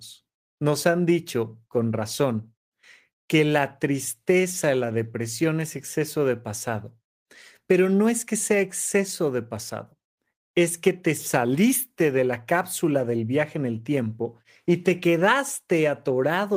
nos han dicho, con razón, que la tristeza, y la depresión es exceso de pasado. Pero no es que sea exceso de pasado, es que te saliste de la cápsula del viaje en el tiempo y te quedaste atorado